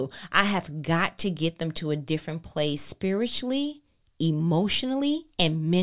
I have got to get them to a different place spiritually, emotionally, and